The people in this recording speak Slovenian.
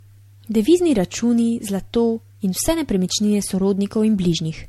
Devizni računi, zlato in vse nepremičnine sorodnikov in bližnjih.